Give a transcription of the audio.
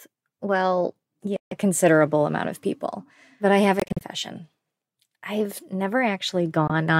well yeah, considerable amount of people but i have a confession i've never actually gone